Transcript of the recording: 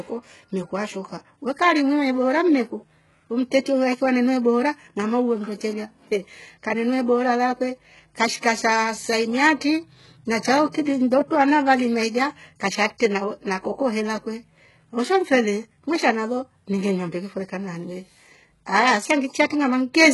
kidoko mmeku ashoka, wekaari umuima ibihora mmeku umtretie wakiwa inywa ibohora ng'ama uuwe nndo chela kanenywa ibohora lakwe kashikaa saa imi atri na chao kili nndo vana vali maa ila kasha atre na koko he lakwe. osho mfele mwesha nalo ini ngeenywa mbeke fo lekan naani we aah si ngichie haatri ng'ama